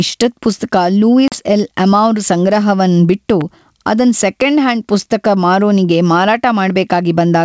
ಇಷ್ಟದ್ ಪುಸ್ತಕ Louis L'Amour ಸಂಗ್ರಹವನ್ ಬಿಟ್ಟು ಅದನ್ ಸೆಕೆಂಡ್ ಹ್ಯಾಂಡ್ ಪುಸ್ತಕ್ ಮಾರೋನಿಗೆ ಮಾರಾಟ ಮಾಡ್ಬೇಕಾಗಿ ಬಂದಾಗ